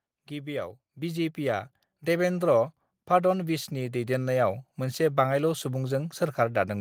गिबिआव बि.जे.पिआ देवेन्द्र फाडणवीसनि दैदेन्नायाव मोनसे बाङायल' सुबुंजों सोरखार दादोंमोन।